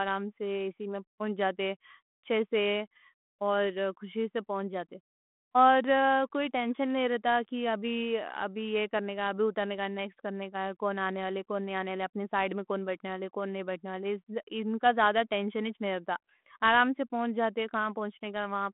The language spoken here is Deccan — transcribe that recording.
آرام سے اسی میں پہنچ جاتے، اچھے سے اور خوشی سے پہنچ جاتے اور کوئی ٹینشن نہیں رہتا کہ ابھی یہ کرنے کا، ابھی اترنے کا، نیکس کرنے کا، کون آنے والے کون نہیں آنے والے، اپنی سائیڈ میں کون بٹھنے والے کون نہیں بٹھنے والے؛ ان کا زیادہ ٹینشن ہی نہیں رہتا۔ آرام سے پہنچ جاتے، کہاں پہنچنے کا۔